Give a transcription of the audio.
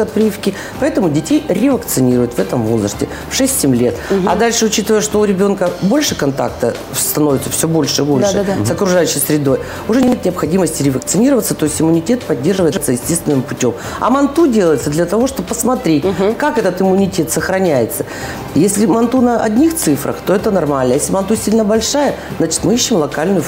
от прививки, поэтому детей ревакцинируют в этом возрасте, в 6-7 лет. Угу. А дальше, учитывая, что у ребенка больше контакта становится все больше и больше да, да, да. с окружающей средой, уже нет необходимости ревакцинироваться, то есть иммунитет поддерживается естественным путем. А манту делается для того, чтобы посмотреть, угу. как этот иммунитет сохраняется. Если манту на одних цифрах, то это нормально. Если манту сильно большая, значит, мы ищем локальную